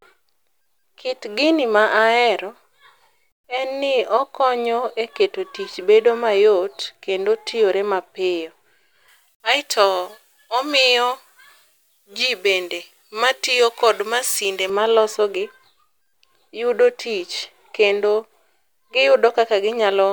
Kit gini ma ahero en ni okonyo e keto tich bedo mayot kendo tiyore mapiyo, aeto omiyo ji bende matiyo kod masinde malosogi yudo tich kendo giyudo kaka ginyalo